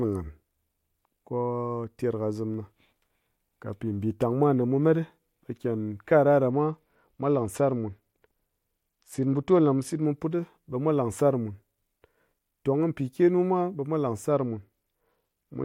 nghan ko ter kɨ zim na kɨ mbi mbitang kɨ mwa ne mu mat ɗi ɓe kyen kar aɗa mwa, mwa langsar mun, sit putol ma mu sit mu put ɗi ɓe mwa langsar mun, tong kɨ pi kenu mwa ɓe mwa langsar mun, mu